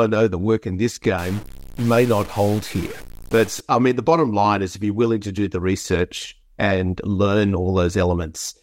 I know that work in this game may not hold here. But I mean, the bottom line is if you're willing to do the research and learn all those elements,